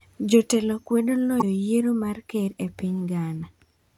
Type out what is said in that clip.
Jatelo kwedo oloyo yiero mar ker e piny Ghana